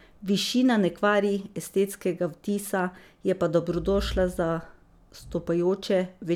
Višina ne kvari estetskega vtisa, je pa dobrodošla za vstopajoče,